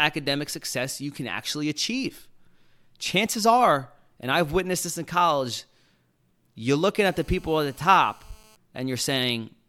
academic success you can actually achieve. Chances are, and I've witnessed this in college, you're looking at the people at the top and you're saying,